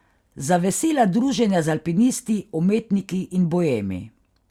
Za vesela druženja z alpinisti, umetniki in boemi.